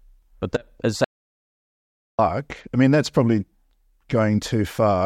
But that is luck. I mean, that's probably going too far.